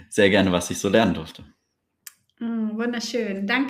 sehr gerne, was ich so lernen durfte. Mm, wunderschön,